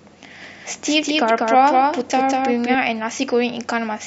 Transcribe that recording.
Steamed Garoupa Putu Piring and Nasi Goreng Ikan